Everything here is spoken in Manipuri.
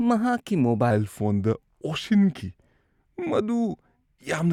ꯃꯍꯥꯛꯀꯤ ꯃꯣꯕꯥꯏꯜ ꯐꯣꯟꯗ ꯑꯣꯁꯤꯟꯈꯤ꯫ ꯃꯗꯨ ꯌꯥꯝꯅ